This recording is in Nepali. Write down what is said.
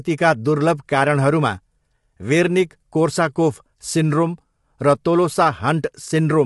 क्षतिका दुर्लभ कारणहरूमा वेर्निक कोर्साकोफ सिन्ड्रोम र तोलोसा हन्ट सिन्ड्रोम